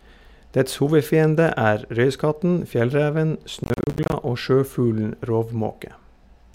Dets hovedfiende er røyskatten, fjellreven, snøugla og sjøfuglen rovmåke.